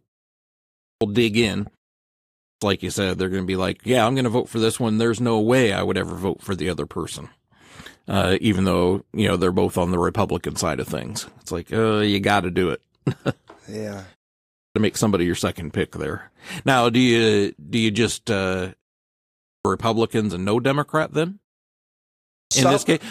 dig in. like you said, they're going to be like, yeah, I'm going to vote for this one. There's no way I would ever vote for the other person. Uh, even though, you know, they're both on the Republican side of things. It's like, uh, you got to do it. yeah. You to make somebody your second pick there. Now, do you, do you just, uh, Republicans and no Democrat then? so, this case,